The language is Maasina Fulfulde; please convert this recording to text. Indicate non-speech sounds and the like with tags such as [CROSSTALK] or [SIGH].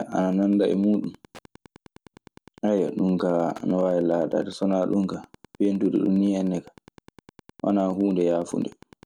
ana nannda e muuɗun. [HESITATION] Ɗun kaa ana waawi laataade. So wanaa ɗun kaa, peentude ɗun nii enna kaa wanaa huunde yaafunde.